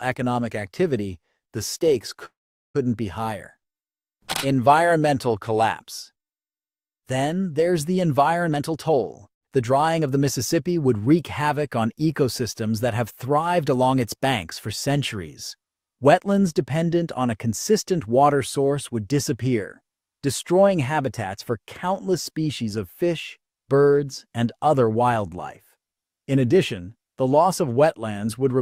economic activity, the stakes couldn't be higher. Environmental collapse. Then there's the environmental toll. The drying of the Mississippi would wreak havoc on ecosystems that have thrived along its banks for centuries wetlands dependent on a consistent water source would disappear, destroying habitats for countless species of fish, birds, and other wildlife. In addition, the loss of wetlands would